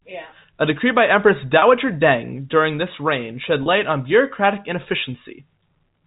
A decree by Empress Dowager Deng during this reign shed light on bureaucratic inefficiency.